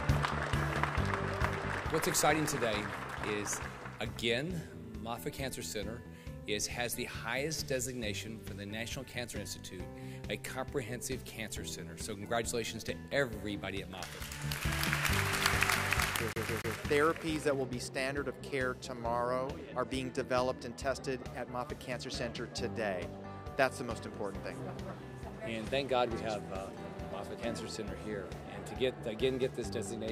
What's exciting today is, again, Moffitt Cancer Center is, has the highest designation from the National Cancer Institute, a comprehensive cancer center. So congratulations to everybody at Moffitt. The therapies that will be standard of care tomorrow are being developed and tested at Moffitt Cancer Center today. That's the most important thing. And thank God we have uh, Moffitt Cancer Center here. And to get, again, get this designation